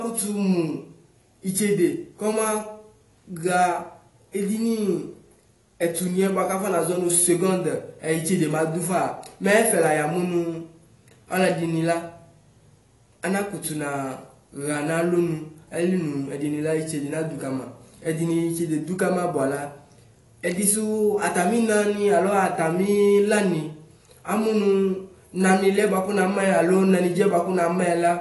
ɔmaku mu itsede kɔma xa ɛdini ɛtuniɛ buaku afɔnazɔ nu segɔd itsede madufa mɛfɛ la yamɔnʋ ɔluɛdini la anakutu naxa nu alɔnu ayili nu ɛdini la itsede nadʋ kama ɛdini itsede du kama buaku ɛdisʋ atami nanɩ alo atami lani amunu nanilɛ buaku namayɛ alo nanidzɛ buaku namɛla.